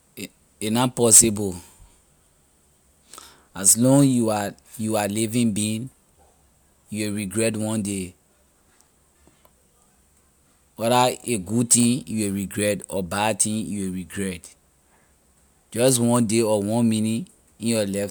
It a na possible as long you are you are living being you will regret one day whether a good thing you will regret or bad thing you will regret just one day or one minute in your